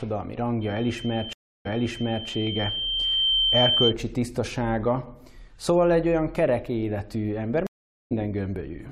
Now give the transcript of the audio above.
társadalmi rangja, elismertsége, erkölcsi tisztasága, Szóval egy olyan kerek életű ember, minden gömbölyű.